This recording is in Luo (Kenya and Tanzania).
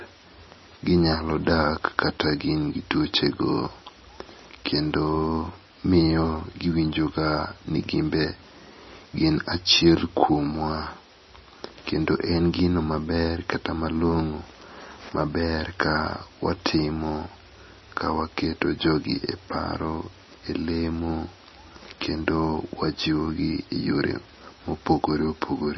ginyalodak kata gin gi tuochego. Kendo miyo giwinjo ka ni gimbe gin achiel kuomwa. Kendo en gino maber kata malong'o maber ka watimo ka waketo jogi e paro,e lemo kendo wajiwogi e yore mopogore opogore.